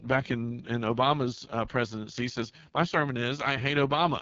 back in in Obama's uh, presidency says my sermon is I hate Obama